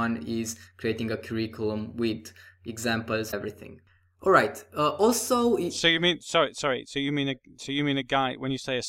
one is creating a curriculum with examples everything. All right. Uh, also, it- so you mean sorry, sorry. So you mean a so you mean a guide when you say a